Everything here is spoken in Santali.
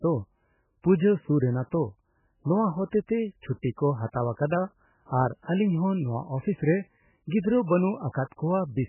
ᱛᱚ ᱯᱩᱡᱟᱹ ᱥᱩᱨ ᱮᱱᱟ ᱛᱚ᱾ ᱱᱚᱣᱟ ᱦᱚᱛᱮᱛᱮ ᱪᱷᱩᱴᱤ ᱠᱚ ᱦᱟᱛᱟᱣ ᱟᱠᱟᱫᱟ ᱟᱨ ᱟᱹᱞᱤᱧ ᱦᱚᱸ ᱱᱚᱣᱟ ᱳᱯᱷᱤᱥ ᱨᱮ ᱜᱤᱫᱽᱨᱟᱹ ᱵᱟᱹᱱᱩᱜ ᱟᱠᱟᱫ ᱠᱚᱣᱟ